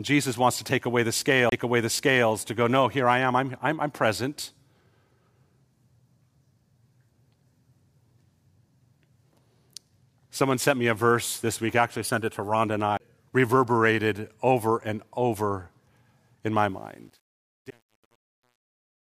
And Jesus wants to take away the scales to go, no, here I am, I'm, I'm, I'm present. Someone sent me a verse this week, actually sent it to Rhonda and I, reverberated over and over in my mind. again, in the book of Psalms, he says,